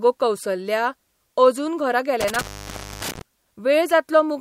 आगो कौसल्या, अजून घरा गेलेंना वेळ जातलो मुगो